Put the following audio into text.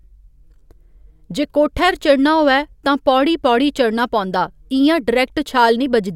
जे कोठै'र चढ़ना होऐ तां पौड़ी पौड़ी चढ़ना पौंदा इं'या डरैक्ट छाल निं बजदी